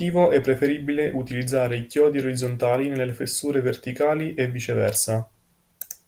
motivo è preferibile utilizzare i chiodi orizzontali nelle fessure verticali e viceversa.